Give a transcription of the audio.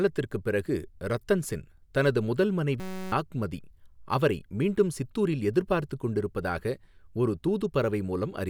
காலத்திற்குப் பிறகு, ரத்தன் சென் தனது முதல் மனைவி நாக்மதி அவரை மீண்டும் சித்தூரில் எதிர்பார்த்துக் கொண்டிருப்பதாக ஒரு தூது பறவை மூலம்